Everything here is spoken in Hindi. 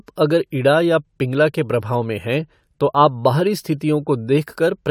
अगर इड़ा या पिंगला के प्रभाव में हैं तो आप बाहरी स्थितियों को देखकर